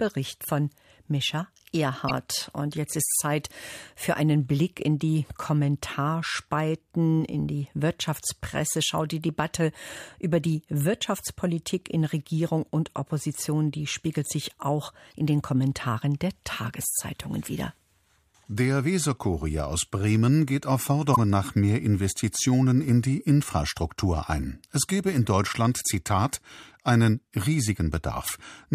Bericht von Mischa Erhardt. Und jetzt ist Zeit für einen Blick in die Kommentarspalten, in die Wirtschaftspresse. Schau die Debatte über die Wirtschaftspolitik in Regierung und Opposition, die spiegelt sich auch in den Kommentaren der Tageszeitungen wieder. Der Weserkurier aus Bremen geht auf Forderungen nach mehr Investitionen in die Infrastruktur ein. Es gebe in Deutschland, Zitat, einen riesigen Bedarf,